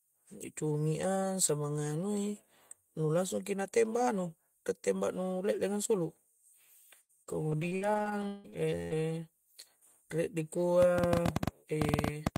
di cumi'a samanganui' nu langsuki' na temba' anu' nu temba' nu le'leng ansulu' kemudiang e' re' dikua' e'